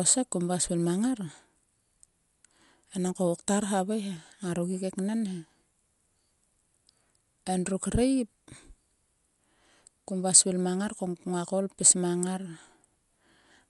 orosek kam vua svil mang ngar. Enang ko. ko ktar havai he. Ngaro gi keknen he. Endruk rreip kom vua svil ngar ko nguak koul pis mang ngar.